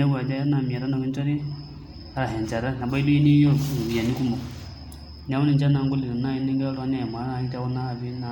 inepu ajo eya maa mia tano kinchori ashu eshata nebaiki naaji niyieu iropiyiani kumok. Niaku ninche ingolikinok naaji ningira aimaa tekuna aapi naa